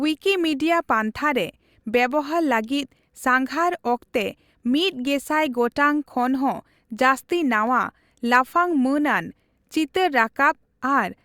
Wikimedia ᱯᱟᱱᱛᱷᱟᱨᱮ ᱵᱮᱵᱚᱦᱟᱨ ᱞᱟᱹᱜᱤᱫ ᱥᱟᱸᱜᱷᱟᱨ ᱚᱠᱛᱮ ᱢᱤᱛ ᱜᱮᱥᱟᱭ ᱜᱚᱴᱟᱝ ᱠᱷᱚᱱᱦᱚᱸ ᱡᱟᱹᱥᱛᱤ ᱱᱟᱣᱟ, ᱞᱟᱯᱷᱟᱝᱼᱢᱟᱹᱱᱟᱱ, ᱪᱤᱛᱟᱹᱨ ᱨᱟᱠᱟᱵ ᱟᱨ